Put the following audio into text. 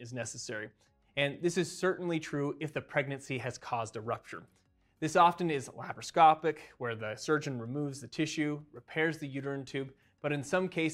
is necessary. And this is certainly true if the pregnancy has caused a rupture. This often is laparoscopic, where the surgeon removes the tissue, repairs the uterine tube, but in some cases,